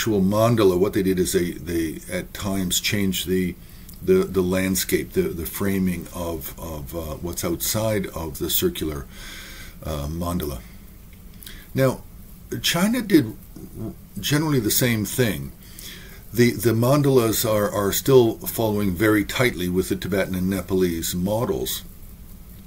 mandala, what they did is they, they at times changed the the, the landscape, the, the framing of, of uh, what's outside of the circular uh, mandala. Now, China did generally the same thing. The, the mandalas are, are still following very tightly with the Tibetan and Nepalese models,